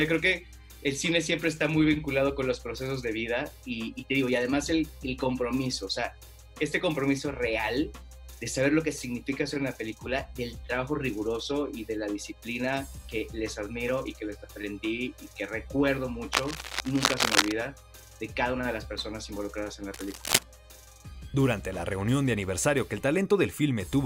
creo que el cine siempre está muy vinculado con los procesos de vida y, te digo, y además el, el compromiso, o sea, este compromiso real de saber lo que significa hacer una película, del trabajo riguroso y de la disciplina que les admiro y que les aprendí y que recuerdo mucho, nunca se me olvida, de cada una de las personas involucradas en la película. Durante la reunión de aniversario que el talento del filme tuvo